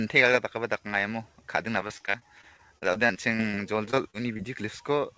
the ga takaba tak ngaya mo khadna bas ka raude anching jol jol uni video clips ko